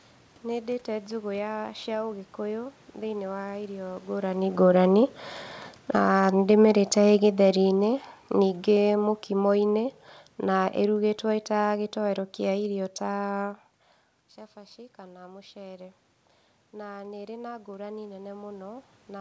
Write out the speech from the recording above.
Nĩndĩte njũgũ ya cia ũgĩkũyũ thĩinĩ wa irio ngũrani ngũrani. Nĩndĩmĩrĩte ĩ gĩtheri-inĩ ningĩ mũkimo-inĩ na ĩrugĩtwo ĩta gĩtoero kĩa irio ta cabaci kana mũcere. Na nĩirĩ na ngũrani nene mũno na